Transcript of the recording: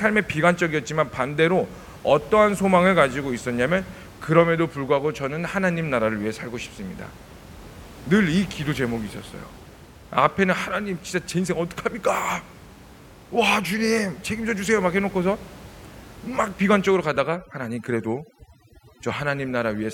삶에 비관적이었지만 반대로 어떠한 소망을 가지고 있었냐면 그럼에도 불구하고 저는 하나님 나라를 위해 살고 싶습니다. 늘 이 기도 제목이 있었어요. 앞에는 하나님 진짜 제 인생 어떡합니까? 와 주님 책임져 주세요 막 해놓고서 막 비관적으로 가다가 하나님 그래도 저 하나님 나라 위에